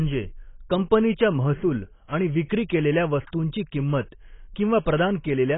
म्हणजे कंपनीच्या महसूल आणि विक्री केलेल्या वस्तूंची किंमत किंवा प्रदान केलेल्या